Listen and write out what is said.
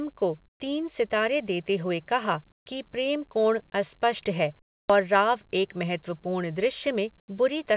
को तीन सितारे देते हुए कहा कि प्रेम कोण अस्पष्ट है और राव एक महत्वपूर्ण दृश्य में बुरी